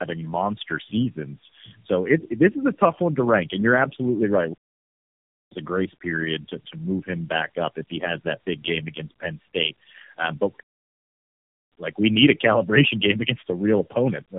having monster seasons. So it this is a tough one to rank. And you're absolutely right. We're a grace period to, to move him back up if he has that big game against Penn State. Um, but Like we need a calibration game against a real opponent.